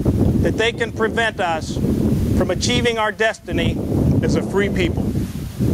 that they can prevent us from achieving our destiny as a free people.